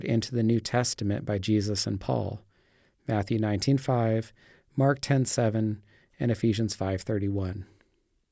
into the New Testament by Jesus and Paul. Matthew 19:5, Mark 10:7, and Ephesians 5:31.